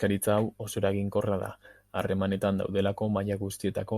Ordezkaritza hau oso eraginkorra da harremanetan daudelako maila guztietako